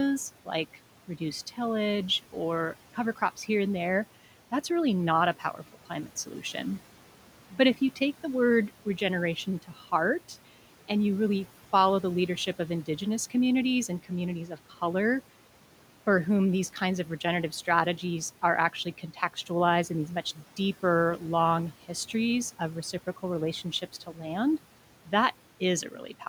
like reduce tillage or cover crops here and there, that's really not a powerful climate solution. But if you mm. take the word regeneration to heart and you really follow the leadership of indigenous communities and communities of color for whom these kinds of regenerative strategies are actually contextualized in these much deeper, long histories of reciprocal relationships to land, that is a really